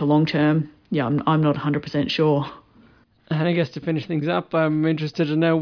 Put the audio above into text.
long term, yeah, I'm, I'm not 100% sure. And I guess to finish things up, I'm interested to know